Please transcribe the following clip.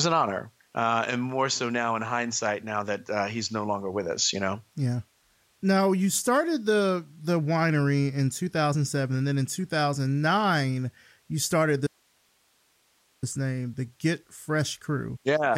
an honor uh, and more so now in hindsight, now that uh, he's no longer with us, you know. Yeah. Now you started the the winery in 2007, and then in 2009 you started this name, the Get Fraîche Cru. Yeah.